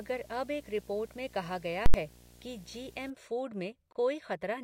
मगर अब एक रिपोर्ट में कहा गया है, कि जीएम फ़ूड में कोई ख़तरा